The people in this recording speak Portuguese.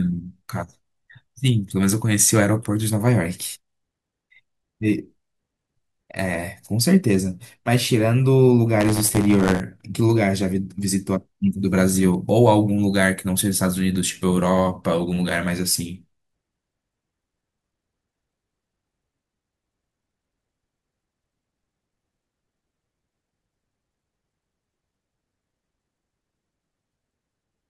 no caso. Sim, pelo menos eu conheci o aeroporto de Nova York. E- é, com certeza. Mas tirando lugares do exterior, que lugar já vi- visitou dentro do Brasil? Ou algum lugar que não seja os Estados Unidos, tipo Europa, algum lugar mais assim?